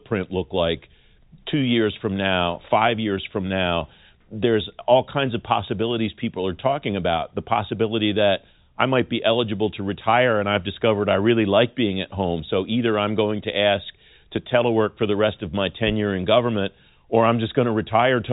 footprint look like two years from now, five years from now? There's all kinds of possibilities people are talking about. The possibility that I might be eligible to retire, and I've discovered I really like being at home. So either I'm going to ask to telework for the rest of my tenure in government, or I'm just going to retire